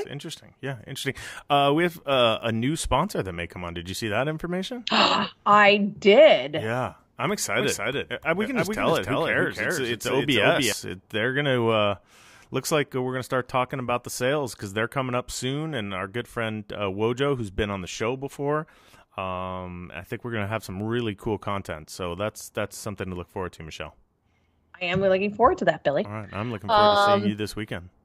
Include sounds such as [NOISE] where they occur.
interesting. Yeah, interesting. Uh, we have uh, a new sponsor that may come on. Did you see that information? [GASPS] I did. Yeah. I'm excited. Uh, uh, we can just tell it. Who cares? It's it's OBS. It, they're gonna. Uh, looks like uh, we're gonna start talking about the sales because they're coming up soon. And our good friend uh, Wojo, who's been on the show before, um, I think we're gonna have some really cool content. So that's that's something to look forward to, Michelle. I am looking forward to that, Billy. All right, I'm looking forward um, to seeing um, you this weekend.